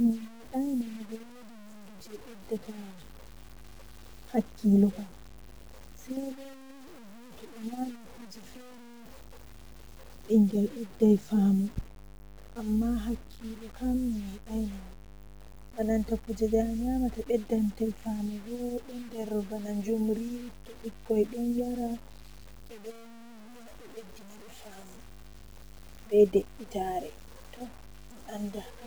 wakkati feere midon jilla gimiiji feere feere mi nana nadum gimol gotel tan ba.